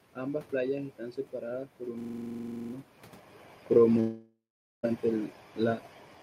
Ambas playas están separadas por unos promontorios durante la pleamar.